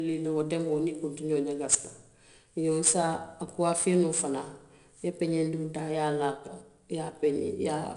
lii nuŋ wo tenboo niŋ kuntiñoo lakasita iyoo i se a kuwaafee noo fanaŋ i ye peñeendiŋo taa i a laa a kaŋ, i ye a peñee i ye